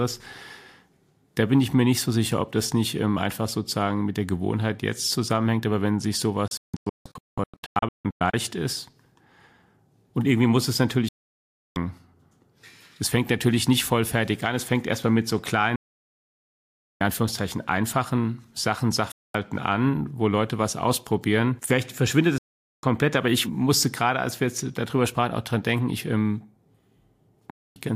da bin ich mir nicht so sicher, ob das nicht ähm, einfach sozusagen mit der Gewohnheit jetzt zusammenhängt, aber wenn sich sowas, wenn sowas komfortabel und leicht ist, und irgendwie muss es natürlich anfangen. Es fängt natürlich nicht voll fertig an, es fängt erstmal mit so kleinen, Anführungszeichen einfachen Sachen, Sachverhalten an, wo Leute was ausprobieren. Vielleicht verschwindet es komplett, aber ich musste gerade, als wir jetzt darüber sprachen, auch dran denken, ich ähm, nicht ganz